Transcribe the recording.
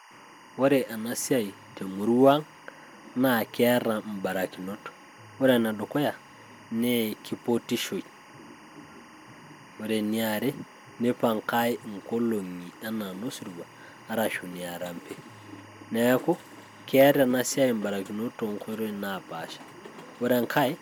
Ore ena siai temurua ang' naa keeta ibarakinot, ore ene dukaya naa keipotishoi, ore eniare naa kepangae enkolong'i earambe. Neaku keeta ena siai ebarakinot too nkoitoi napaasha , ore engae